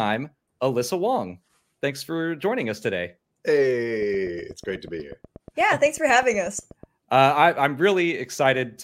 time, Alyssa Wong. Thanks for joining us today. Hey, it's great to be here. Yeah, thanks for having us. Uh, I, am really excited